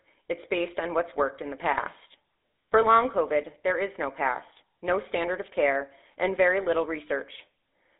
it's based on what's worked in the past. For long COVID, there is no past, no standard of care, and very little research.